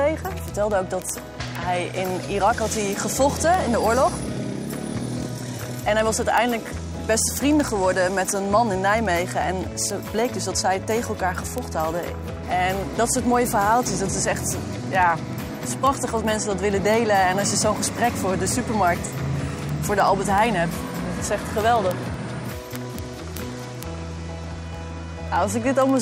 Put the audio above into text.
tegen. Ik vertelde ook dat hij in Irak had hij gevochten in de oorlog. En hij was uiteindelijk beste vrienden geworden met een man in Nijmegen. En het bleek dus dat zij tegen elkaar gevochten hadden. En dat soort mooie verhaaltjes, dat is echt, ja, het is prachtig als mensen dat willen delen. En als je zo'n gesprek voor de supermarkt, voor de Albert Heijn hebt, dat is echt geweldig. Nou, als ik dit allemaal